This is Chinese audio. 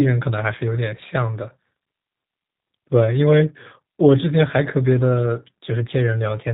人可能还是有点像的。对，因为我之前还特别的就是接人聊天，